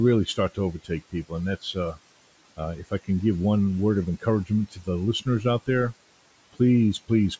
really start to overtake people. And that's, uh, uh, if I can give one word of encouragement to the listeners out there, please, please